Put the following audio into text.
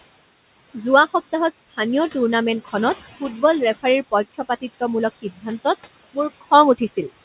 যোৱা সপ্তাহত স্থানীয় টুৰ্ণামেণ্টখনত ফুটবল ৰেফাৰীৰ পক্ষপাতিত্বমূলক সিদ্ধান্তত মোৰ খং উঠিছিল।